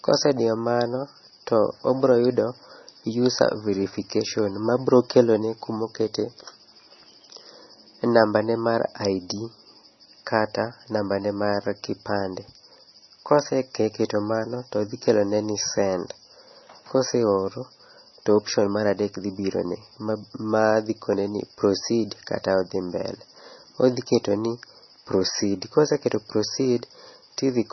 Kosediyo mano, to obroyudo user verification ma brokelone kumokete nambane mar ID[kata nambane mar kipande. Koseketo mano, to dhikelone ni send, koseoro to option maradek dhi birone. Ma dhi koneni proceed kata odhi mbele. Odhi keto ni proceed, koseketo proceed tidhikoneni